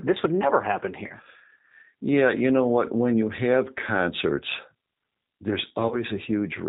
This would never happen here. Yeah, you know what? When you have concerts, there's always a huge